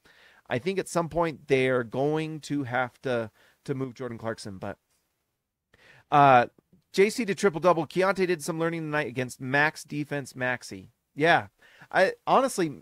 I think at some point they're going to have to to move Jordan Clarkson, but uh JC to triple double. Keyonte did some learning tonight against max defense Maxey. Yeah. I honestly